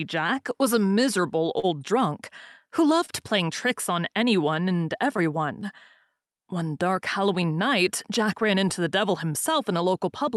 Jack was a miserable old drunk who loved playing tricks on anyone and everyone. One dark Halloween night, Jack ran into the devil himself in a local public